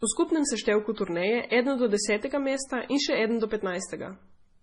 V skupnem seštevku turneje eden do desetega mesta in še eden do petnajstega.